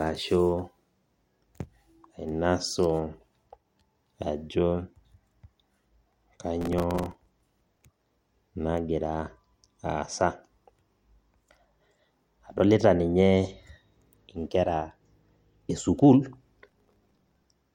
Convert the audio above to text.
ajo kainyoo nagira aasa. Adolita nkera e sukuul